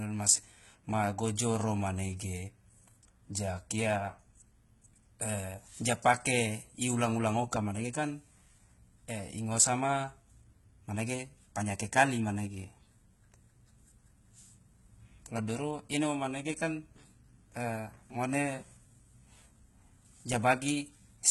duru ma gojoro manege ja kia ja pake iulang ulang oka manege kan ingosama manege panyake kali manege lo duru inomo manege kan e ngone ja bagi